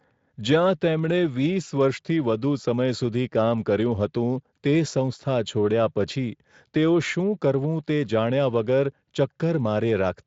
જ્યાં તેમણે વીસ વર્ષથી વધુ સમય સુધી કામ કર્યું હતું તે સંસ્થા છોડ્યા પછી, તેઓ શું કરવું તે જાણ્યા વગર ચક્કર માર્યે રાખતા